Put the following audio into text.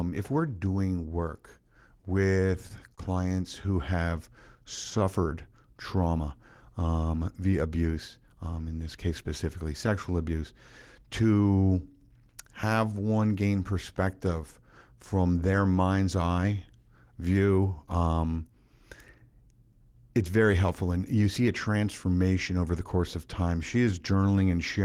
Um, if we're doing work with clients who have suffered trauma um, via abuse, um, in this case specifically sexual abuse, to have one gain perspective from their mind's eye view um, it's very helpful. And you see a transformation over the course of time. She is journaling and sharing